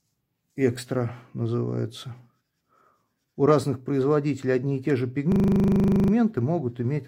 Экстра называется у разных производителей одни и те же пигменты могут иметь